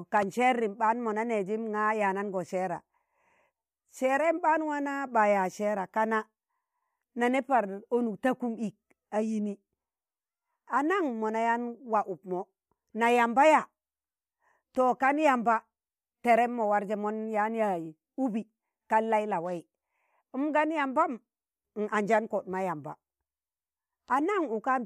kan sẹẹrnim ɓaan mo na nejim ɓaan nga yadanọ sẹẹra, sereyim ɓaan waana ɓa yaaz sẹẹra kana nani par onuk takun ik a yini anan? mona yaan waa ukmo na yamba ya? to kan yamba terem mo warje mon yan yaaz ubi, kan lai lawai n'kan yambam m'anjan ko ma yamba, ạnan ukam in